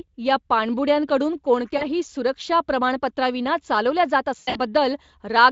या पाणबुड्यांकडून कोणत्याही सुरक्षा प्रमाणपत्राविना चालवल्या जात असल्याबद्दल राग